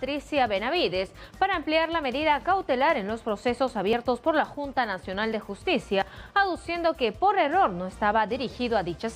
Patricia Benavides, para ampliar la medida cautelar en los procesos abiertos por la Junta Nacional de Justicia, aduciendo que por error no estaba dirigido a dicha